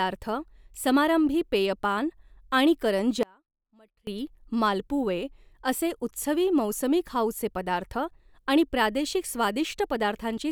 समारंभी पेयपान आणि करंज्या, मठरी, मालपुवे असे उत्सवी मौसमी खाऊचे पदार्थ आणि प्रादेशिक स्वादिष्ट पदार्थांची